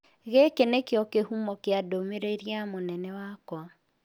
Gĩkĩ nĩ kĩo kĩhumo kĩa ndũmĩrĩri ya mũnene wakwa.